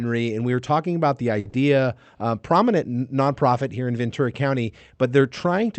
Henry, and we were talking about the idea, uh, prominent nonprofit here in Ventura County, but they're trying to